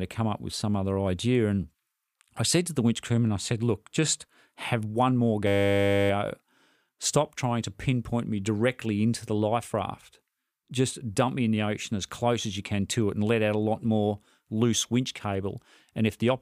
to come up with some other idea. And I said to the winch crewman, I said, look, just have one more go. Stop trying to pinpoint me directly into the life raft. Just dump me in the ocean as close as you can to it and let out a lot more loose winch cable. And if the